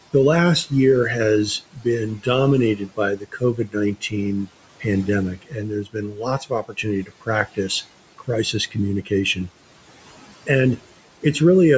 The last year has been dominated by the COVID 19 pandemic, and there's been lots of opportunity to practice crisis communication. And it's really